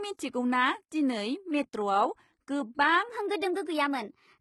मिन्थिगौ ना दिनै मेट्र'आव गोबां होंगो दोंगो गैयामोन